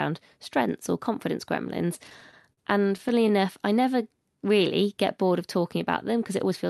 around strengths or confidence gremlins. And funnily enough, I never really get bored of talking about them because it always feels